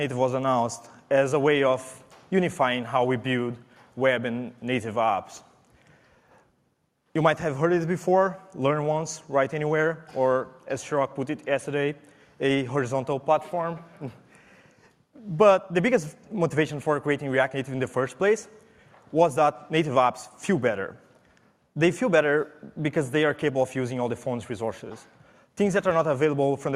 Native was announced as a way of unifying how we build web and native apps. You might have heard it before, learn once, write anywhere, or as Schrock put it yesterday, a horizontal platform. but the biggest motivation for creating React Native in the first place was that native apps feel better. They feel better because they are capable of using all the phone's resources things that are not available from the